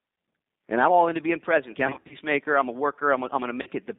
And I'm all into being present. Okay, I'm a peacemaker, I'm a worker, I'm, I'm going to make it the